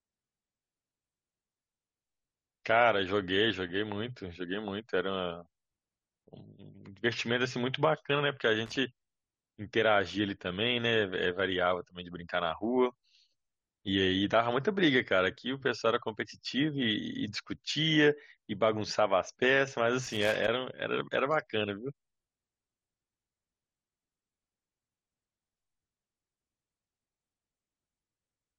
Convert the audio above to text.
Cara, joguei, joguei muito, joguei muito. Era uma- um divertimento assim muito bacana, né? Porque a gente interagia ali também, né? É, variava também de brincar na rua. E aí dava muita briga, cara. Aqui o pessoal era competitivo e, e discutia e bagunçava as peças, mas assim, é- era, era, era bacana, viu?